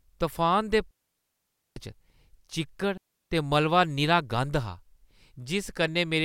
तफानै दे च चिक्कड़ ते मलबा निरा गंदा हा, जिस कन्नै मेरे